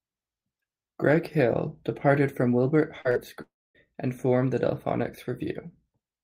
Greg Hill departed from Wilbert Hart's group and formed The Delfonics Revue.